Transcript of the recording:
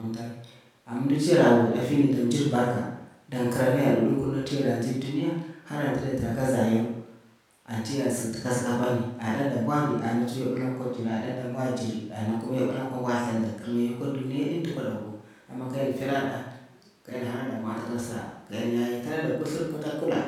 amma mji ti yara wutinɗa afini da mjir barka, don kira layar ɗiɗikur nati yara tsi duniyar har anti da tira keza yaru anti yar sikti ka soka pam, aɗa de bwa jiri, ana tsu yobila, ko hyel yafito clode, ko hyel fera da, kofa yeye telode kuthur kulle.